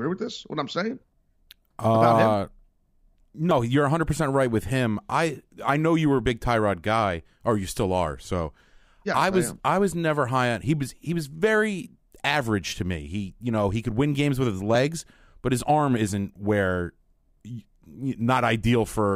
with this? What I'm saying about him? No, you're 100 percent right with him. I I know you were a big Tyrod guy, or you still are. So, yeah, I was I was never high on. He was he was very average to me. He you know he could win games with his legs, but his arm isn't where not ideal for.